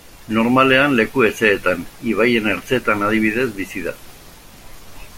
Normalean leku hezeetan, ibaien ertzeetan adibidez, bizi da.